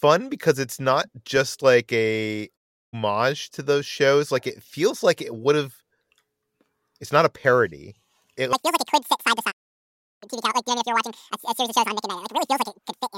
fun because it's not just like a homage to those shows. Like it feels like it would have it's not a parody. It like feels like it could sit side to side TV cal like do you know what I mean if you were watching a, a series of shows on Nick at Nite it like really feels like it could fit in